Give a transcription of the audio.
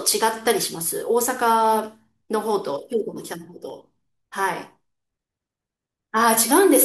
違ったりします大阪の方と京都の北の方と。はい。ああ、違うんです